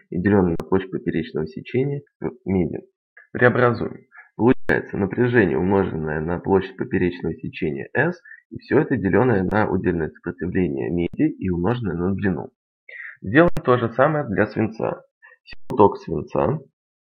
и деленное на площадь поперечного сечения меди. Преобразуем. Получается напряжение, умноженное на площадь поперечного сечения S, и все это деленное на удельное сопротивление меди и умноженное на длину. Делаем то же самое для свинца. Сила тока свинца